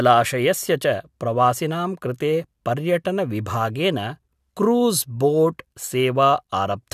जलाशयस्य च प्रवासिनां कृते पर्यटनविभागेन क्रूज़् बोट् सेवा आरब्धा